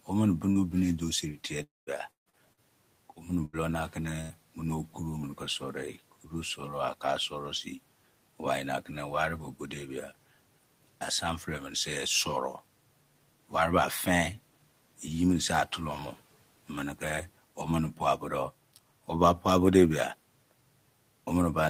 Womini bunu obine duo seri tie ba womini bulou ni aki mini koto mini ki euru yi okodo suru aka suru sin ktai ni aki ni wari ba bo de bia afin eyi mini se a tolomo moni ki womini pua bo do klo ba ba pua bo de bia womini bani